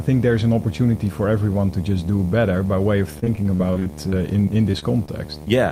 think there's an opportunity for everyone to just do better by way of thinking about it uh, in in this context. Yeah,